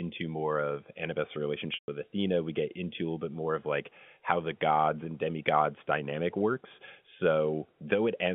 into more of Annabeth's relationship with Athena. We get into a little bit more of like how the gods and demigods dynamic works. So though it ends